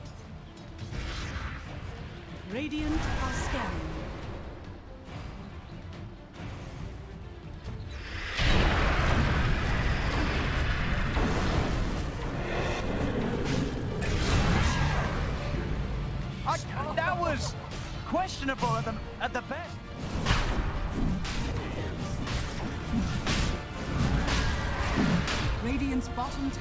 Radiant are scanning. questionable at the at the best. bottom